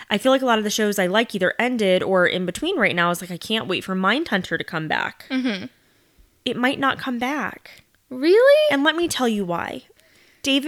I feel like a lot of the shows I like either ended or in between right now. I was like, I can't wait for Mindhunter to come back. Mm-hmm. It might not come back. Really? And let me tell you why. David